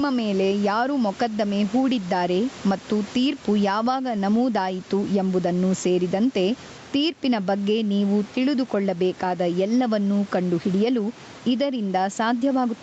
ಮೇಲೆ ಯಾರು ಮೊಕದ್ದಮೆ ಹೂಡಿದ್ದಾರೆ ಮತ್ತು ತೀರ್ಪು ಯಾವಾಗ ನಮೂದಾಯಿತು ಎಂಬುದನ್ನು ಸೇರಿದಂತೆ ತೀರ್ಪಿನ ಬಗ್ಗೆ ನೀವು ತಿಳಿದುಕೊಳ್ಳಬೇಕಾದ ಎಲ್ಲವನ್ನೂ ಕಂಡುಹಿಡಿಯಲು ಇದರಿಂದ ಸಾಧ್ಯವಾಗುತ್ತದೆ.